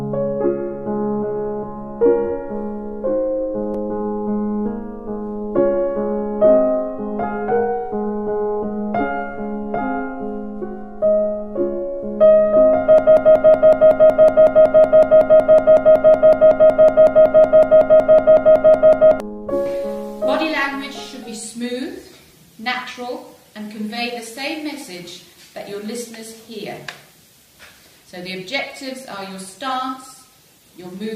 language should be smooth, natural and convey the same message that your listeners hear. So the objectives are your stance, your